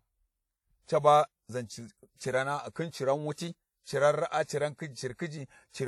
caba zanci cirana, ghu khin ciran wuta ciran raa ciran cir khiji,